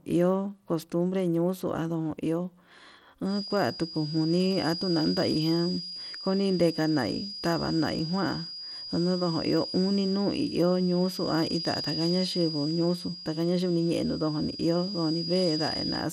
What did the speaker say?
iho costumbre ñuxua ndo iho uu kua kutu nguni atu nanaijan nan koni ndekan nai tava nai kuan, ndono iho nduni nuu ñu iho nuxuai ndata kaña yenguo ñoxo takaña yuniñeno ndoni iho ndoni veda naxuu